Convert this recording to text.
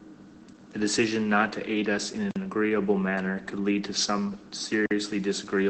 A decision not to aid us in an agreeable manner could lead to some seriously disagreeable